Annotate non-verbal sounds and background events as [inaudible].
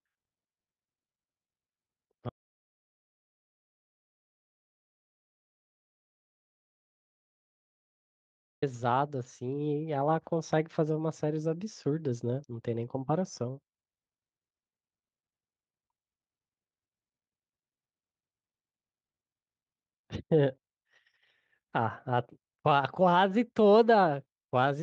Ah, pesado, assim, ela consegue fazer umas séries absurdas, né? Não tem nem comparação. [laughs] Ah, a- qua- quase toda, quase